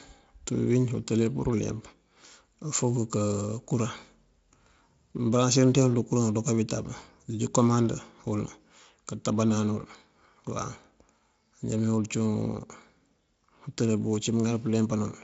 utele pur uleemp fok unká kuraŋ mbëraŋësir utele du kuraŋ duka bí táb. Kënjeej kumand uwël kantában wël waw. Anjanee wul cúun, utele uncí mëŋal pëleempëna wël